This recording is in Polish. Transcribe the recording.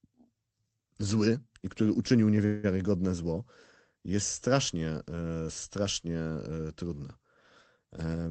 zły i który uczynił niewiarygodne zło, jest strasznie, e, strasznie e, trudne. E,